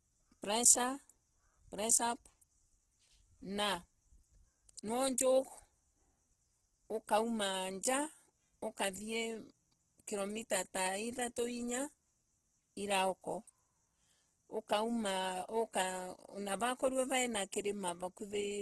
Press up, press up, na nwaujog ukauma njaa ukathie kilomita taa ithatu kana inya, irauko ukauma, kana wakoroa va ina irima kalivo